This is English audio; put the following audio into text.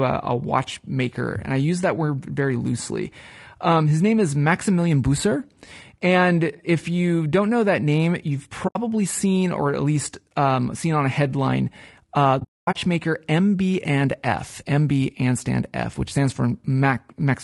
a, uh, a watchmaker, and I use that word very loosely. Um, his name is Maximilian Büsser. And if you don't know that name, you've probably seen, or at least um, seen on a headline, uh, the watchmaker MB and F, MB and stand F, which stands for Mac, Max,